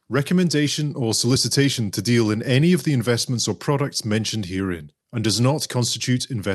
recommendation, or solicitation to deal in any of the investments or products mentioned herein, and does not constitute